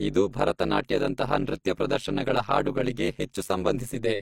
ಇದು ಭರತನಾಟ್ಯದಂತಹ ನೃತ್ಯ ಪ್ರದರ್ಶನಗಳ ಹಾಡುಗಳಿಗೆ ಹೆಚ್ಚು ಸಂಬಂಧಿಸಿದೆ.